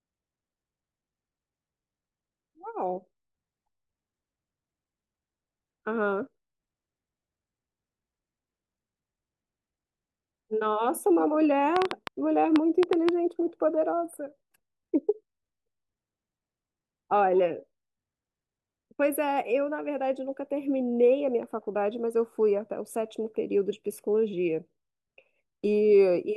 Uau! Aham. Nossa, uma mulher, mulher muito inteligente, muito poderosa. Olha, pois é, eu na verdade nunca terminei a minha faculdade, mas eu fui até o sétimo período de psicologia. E